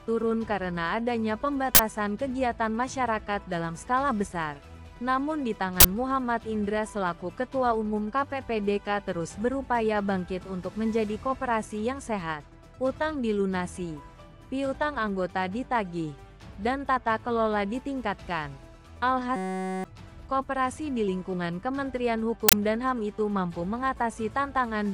turun karena adanya pembatasan kegiatan masyarakat dalam skala besar. Namun di tangan Muhammad Indra selaku Ketua Umum KPPDK terus berupaya bangkit untuk menjadi koperasi yang sehat. Utang dilunasi, piutang anggota ditagih, dan tata kelola ditingkatkan. Alhasil, Kooperasi di lingkungan Kementerian Hukum dan HAM itu mampu mengatasi tantangan